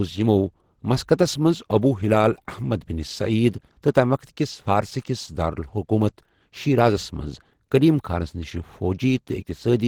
سوٗزۍ یمو مسقطس منٛز ابو ہلال احمد بن سعید تہٕ تمہِ وقتہٕ کِس فارس کِس دارالحکومت شیرازس منٛز کریم خانس نشہِ فوجی تہٕ اِقتصٲدی